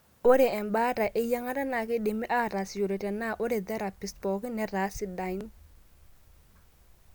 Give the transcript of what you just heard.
ore embaata eyiangata na kindimi atasishore tenaa ore therapies pooki netaa sidan.